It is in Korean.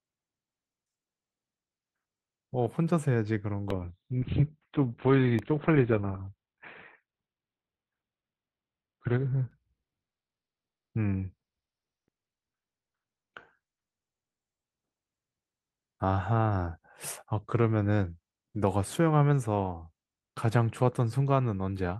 어, 혼자서 해야지, 그런 건. 좀 보여지기 쪽팔리잖아. 그래, 음, 아하. 어, 그러면은, 너가 수영하면서 가장 좋았던 순간은 언제야?